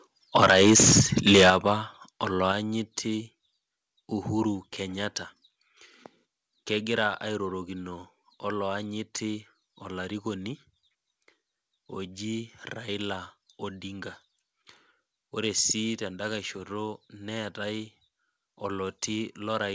orais liapa olaanyiti Uhuru Kenyatta, kegira airorokino olaanyiti olarikoni oji Raila Odinga. Ore si teda nkae shoto neetae oloti lorais